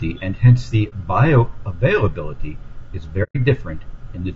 and hence the bioavailability is very different in the